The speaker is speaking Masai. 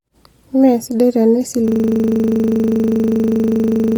ime sidai tenisilisil